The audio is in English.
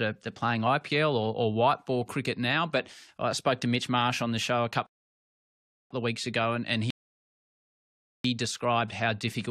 are playing IPL or, or, white ball cricket now. But I spoke to Mitch Marsh on the show a couple of weeks ago, and, and he described how difficult